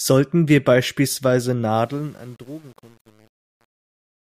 Sollten wir beispielsweise Nadeln an Drogenkonsumenten verteilen, die